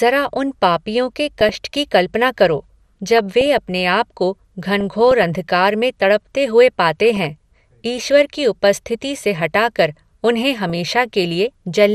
जरा उन पापियों के कष्ट की कल्पना करो, जब वे अपने आप को घनघोर अंधकार में तड़पते हुए पाते हैं। ईश्वर की उपस्थिति से हटाकर, उन्हें हमेशा के लिए जलने